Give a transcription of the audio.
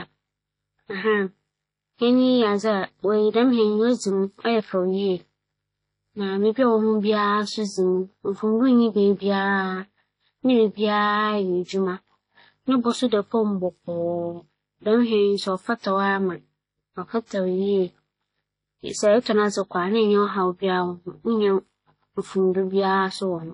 na wͻdze twuw o, nsu ara na ohia ntsi tͻ na nnsɛ wo sika.